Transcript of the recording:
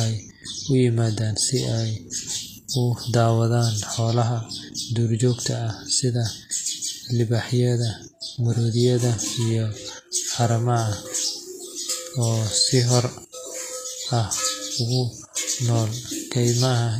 u yimaadaan si ay u daawadaan xoolaha duurjoogta ah sida libaaxyada, maroodiyada, iyo haramaha oo si xor ah ugu nool kaymaha